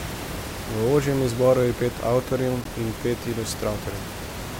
V ožjem izboru je pet avtorjev in pet ilustratorjev.